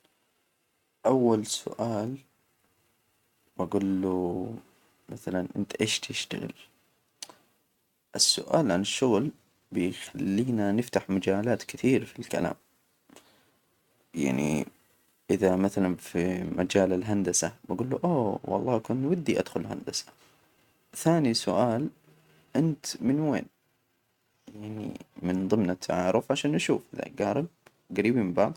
أول سؤال، بجول له مثلا أنت إيش تشتغل؟ السؤال عن الشغل، بخلينا نفتح مجالات كثير في الكلام. يعني إذا مثلا في مجال الهندسة بجول له آوه والله كان بودي أدخل الهندسة، ثاني سؤال أنت من وين؟ يعني من ضمن التعارف عشان نشوف الأجارب، جريبين من بعض